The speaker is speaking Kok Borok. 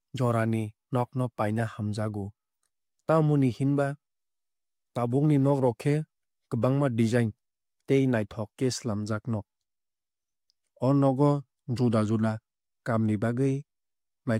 jorani nogno paina hamjago. Tamoni hinba tabukni nogrok khe kwbangma design tei naithok khe swlamjak nog. O nogo juda juda kaam ni bagwui